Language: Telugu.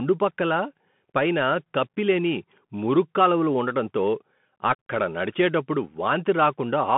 రెండు పక్కలా పైన కప్పిలేని మురుగుకాలువలు ఉండడంతో, అక్కడ నడిచేటప్పుడు వాంతి రాకుండా